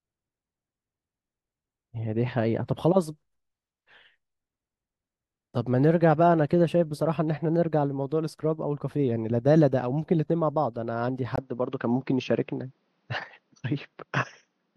هي دي حقيقة طب خلاص طب ما نرجع بقى انا كده شايف بصراحة ان احنا نرجع لموضوع السكراب او الكافيه يعني لا ده لا ده او ممكن الاتنين مع بعض انا عندي حد برضه كان ممكن يشاركنا طيب